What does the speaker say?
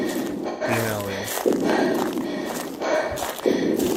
female